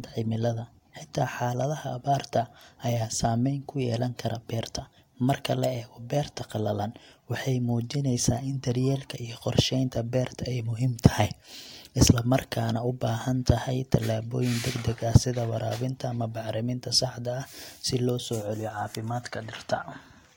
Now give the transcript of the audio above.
cimilada; xitaa xaaladaha abaarta ayaa saameyn ku yeelan kara beerta. Marka la eego, beerta qallalan waxay muujineysaa in daryeelka iyo qorsheynta beerta ay muhiim tahay, isla markaana u baahan tahay talaabooyin degdeg ah sida waraabinta ama bacriminta saxda ah si loo soo celiyo caafimaadka dhirta.